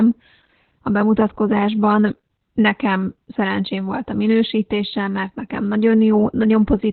a bemutatkozásban, nekem szerencsém volt a minősítéssel, mert nekem nagyon jó, nagyon pozitív